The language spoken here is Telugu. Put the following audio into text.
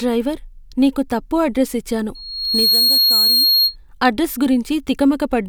డ్రైవర్! నీకు తప్పు అడ్రస్ ఇచ్చాను, నిజంగా సారీ. అడ్రస్ గురించి తికమక